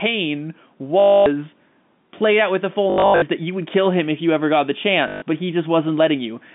campaign was played out with the full knowledge that you would kill him if you ever got the chance, but he just wasn't letting you.